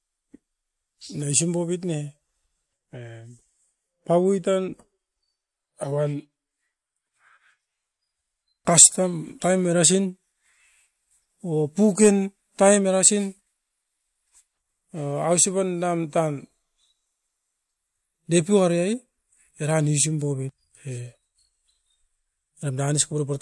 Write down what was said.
naisim bobit ne. E paui tan a uam astam taim erasin o pukin taim erasin o ausipan dam tan. Depuare ai, eran usim boubit e danis kurapa